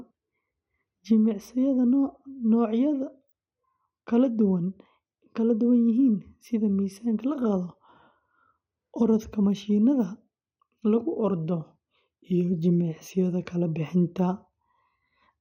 Jimicsiyada noocyadoodu kala duwan yihiin sida miisaanka la qaado, orodka mashiinnada lagu ordo, iyo jimicsiyada kala bixinta,